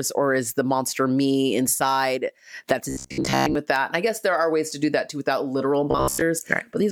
or is the monster me inside that's contending with that? And I guess there are ways to do that too without literal monsters, right. but these